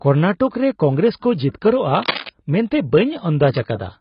ᱠᱚᱨᱱᱟᱴᱚᱠ ᱨᱮ ᱠᱚᱝᱜᱨᱮᱥ ᱠᱚ ᱡᱤᱛᱠᱟᱹᱨᱚᱜᱼᱟ ᱢᱮᱱᱛᱮ ᱵᱟᱹᱧ ᱟᱱᱫᱟᱡᱽ ᱟᱠᱟᱫᱟ ᱾